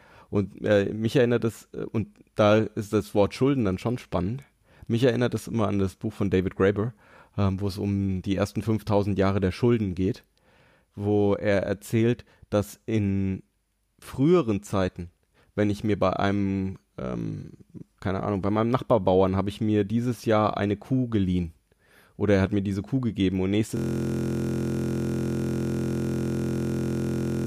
Und äh, mich erinnert das, äh, und da ist das Wort Schulden dann schon spannend. Mich erinnert das immer an das Buch von David Graeber, äh, wo es um die ersten 5000 Jahre der Schulden geht, wo er erzählt, dass in früheren Zeiten, wenn ich mir bei einem ähm, keine Ahnung, bei meinem Nachbarbauern habe ich mir dieses Jahr eine Kuh geliehen. Oder er hat mir diese Kuh gegeben und nächstes